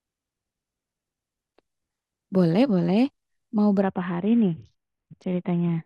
Boleh, boleh. Mau berapa hari nih ceritanya?